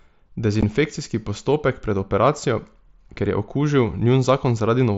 Dezinfekcijski postopek pred operacijo, ker je okužil njun zakon zaradi